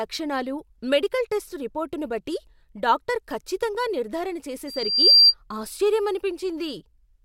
లక్షణాలు, medical test రిపోర్ట్ను బట్టి డాక్టర్ ఖచ్చితంగా నిర్ధారణ చేసేసరికి ఆశ్చర్యమనిపించింది!